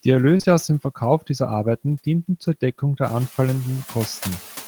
Die Erlöse aus dem Verkauf dieser Arbeiten dienten zur Deckung der anfallende Kosten.